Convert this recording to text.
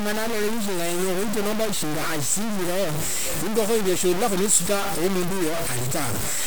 naalole shinga yenye khuitikha shingila achisingileo ingokho soonyela neisuta omundi alio tawe